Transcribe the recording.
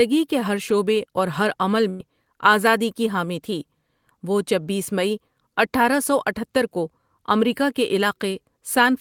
کے ہر شعبے اور ہر عمل میں آزادی کی حامی تھی وہ چبیس مئی اٹھارہ سو اٹہتر کو امریکا کے علاقے سان